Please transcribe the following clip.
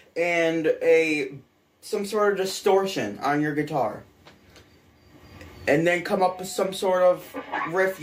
and a some sort of distortion on your guitar. And then come up with some sort of riff